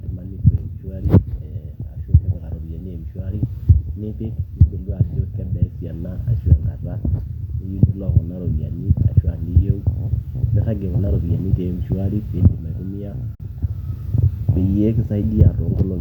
money kwa mshwari ashu tipika iropiyiani mshwari nipik nigelu ajo kebaa esiana ashu enkata niyieu nilok kuna ropiyiani ashua niyieu nirragie kuna ropiyiani te mshwari piindim aitumiyia peyie kisaidia toonkolong'i